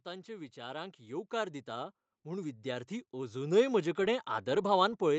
तांच्या विचारांक येवकार दितां म्हूण विद्यार्थी अजूनय म्हजेकडेन आदरभावान